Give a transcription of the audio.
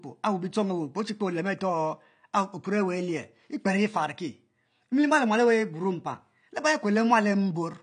ochi kper olemo areto okpere a alie ekpero farki, imilimalo mual awe eburo mpam laba ekuel le mual embor